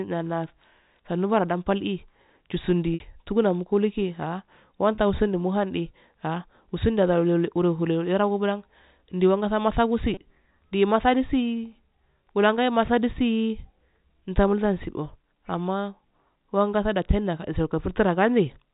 na sannudaradan fali chusundi fukukmu kuluku ahh wasia sundi muhabndi wasundaru lehewuro balan ndiwa sama wu si nde masagusandisii nde masandi wulan gaye masandisii ndalmuhansibbo amma wangasa dattena furtuagandi